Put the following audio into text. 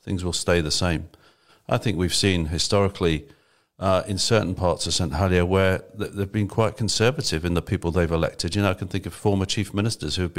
things will stay the same. I think we've seen historically uh, in certain parts of St Helier where they've been quite conservative in the people they've elected. You know, I can think of former chief ministers who have